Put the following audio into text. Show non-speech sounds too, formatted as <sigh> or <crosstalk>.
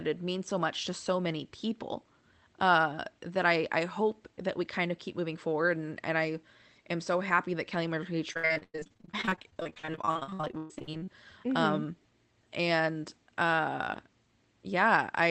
mean so much to so many people uh, that I I hope that we kind of keep moving forward and and I am so happy that Kelly Marie Tran is <laughs> back like kind of on the Hollywood scene. Mm-hmm. Um, and uh, yeah,